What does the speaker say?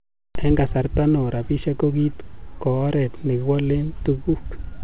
En kasarta neo, rabishek ko kiit ko oret nekiwolen tuguk.